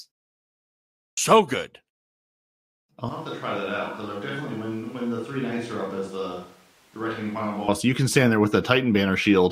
so good. I'll have to try that out because I've definitely when when the three knights are up as the the reckoning final boss, you can stand there with a Titan banner shield,